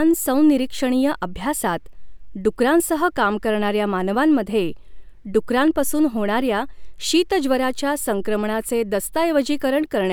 संनिरीक्षणीय अभ्यासात डुकरांसह काम करणाऱ्या मानवांमध्ये डुकरांपासून होणाऱ्या शीतज्वराच्या संक्रमणाचे दस्तऐवजीकरण करण्यात